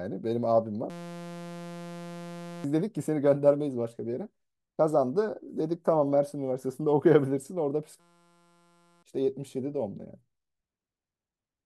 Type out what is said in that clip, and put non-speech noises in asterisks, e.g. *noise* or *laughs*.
yani. Benim abim var Biz dedik ki seni göndermeyiz başka bir yere. Kazandı. Dedik tamam Mersin Üniversitesi'nde *laughs* okuyabilirsin. Orada psikoloji İşte 77 doğumlu yani.